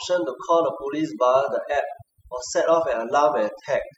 option to call the police via the app or set off an alarm when attacked